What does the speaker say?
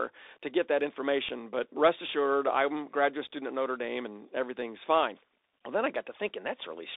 to get that information. But rest assured, I'm a graduate student at Notre Dame and everything's fine. Well, then I got to thinking, that's really